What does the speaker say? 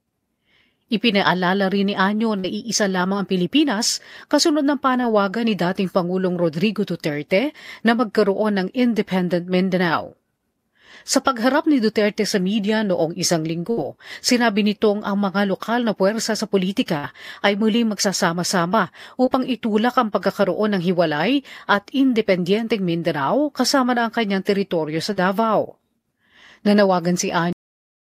Ipinaalala rin ni Anyo na iisa lamang ang Pilipinas kasunod ng panawagan ni dating Pangulong Rodrigo Duterte na magkaroon ng Independent Mindanao. Sa pagharap ni Duterte sa media noong isang linggo, sinabi nitong ang mga lokal na puwersa sa politika ay muli magsasama-sama upang itulak ang pagkakaroon ng hiwalay at independyenteng Mindanao kasama na ang kanyang teritoryo sa Davao. Nanawagan si Anyo